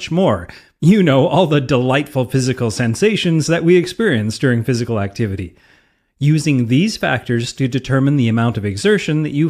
more. You know, all the delightful physical sensations that we experience during physical activity. Using these factors to determine the amount of exertion that you